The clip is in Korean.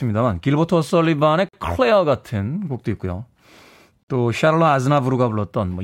있습니다만 길버터 설리반의 클레어 같은 곡도 있고요. 또샤 샬로 아즈나브루가 불렀던 뭐